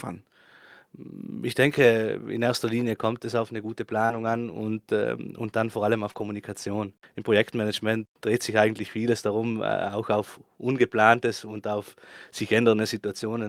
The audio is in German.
an? Ich denke, in erster Linie kommt es auf eine gute Planung an und, ähm, und dann vor allem auf Kommunikation. Im Projektmanagement dreht sich eigentlich vieles darum, äh, auch auf Ungeplantes und auf sich ändernde Situationen